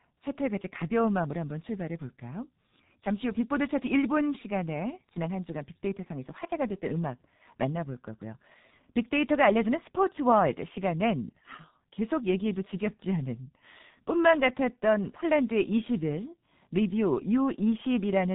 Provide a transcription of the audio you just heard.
새털같이 가벼운 마음으로 한번 출발해 볼까요? 잠시 후 빅보드 차트 1분 시간에 지난 한 주간 빅데이터상에서 화제가 됐던 음악 만나볼 거고요. 빅데이터가 알려주는 스포츠 월드 시간엔 계속 얘기해도 지겹지 않은 꿈만 같았던 폴란드 의 20일 리뷰 U20이라는